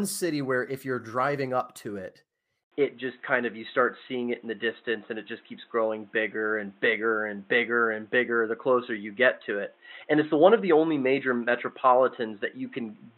city where if you're driving up to it it just kind of you start seeing it in the distance and it just keeps growing bigger and bigger and bigger and bigger the closer you get to it and it's the one of the only major metropolitans that you can